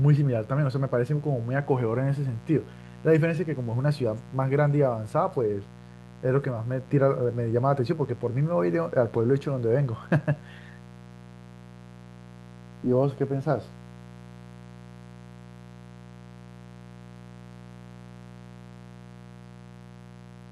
muy similar también, o sea, me parece como muy acogedor en ese sentido. La diferencia es que como es una ciudad más grande y avanzada, pues es lo que más me tira, eh, me llama la atención, porque por mí me voy de- al pueblo hecho donde vengo. ¿Y vos qué pensás?